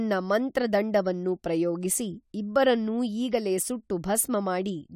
ನನ್ನ ಮಂತ್ರದಂಡವನ್ನು ಪ್ರಯೋಗಿಸಿ ಇಬ್ಬರನ್ನೂ ಈಗಲೇ ಸುಟ್ಟು ಭಸ್ಮಮಾಡಿ